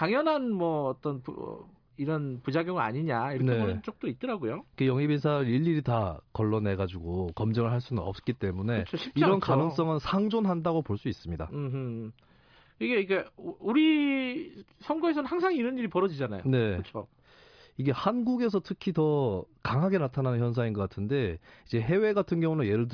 당연한 뭐 어떤 부, 어, 이런 부작용 아니냐 이런 네. 쪽도 있더라고요. 그 영입 인사를 일일이 다 걸러내 가지고 검증을 할 수는 없기 때문에 그렇죠, 이런 않죠. 가능성은 상존한다고 볼 수 있습니다. 음흠. 이게 이게 우리 선거에서는 항상 이런 일이 벌어지잖아요. 네. 그렇죠. 이게 한국에서 특히 더 강하게 나타나는 현상인 것 같은데 이제 해외 같은 경우는 예를